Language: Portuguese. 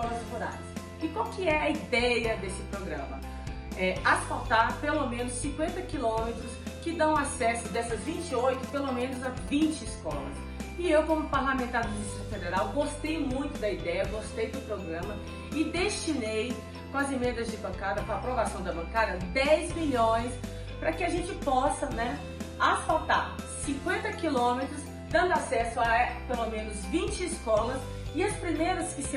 Rurais. E qual que é a ideia desse programa? é, asfaltar pelo menos 50 quilômetros que dão acesso dessas 28, pelo menos a 20 escolas. E eu, como parlamentar do Distrito Federal, gostei muito da ideia, gostei do programa e destinei, com as emendas de bancada, com a aprovação da bancada, 10 milhões para que a gente possa né, asfaltar 50 quilômetros dando acesso a pelo menos 20 escolas e as primeiras que